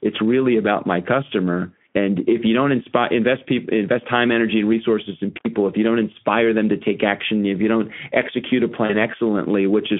it's really about my customer. And if you don't inspire, invest people, invest time, energy, and resources in people. If you don't inspire them to take action, if you don't execute a plan excellently, which is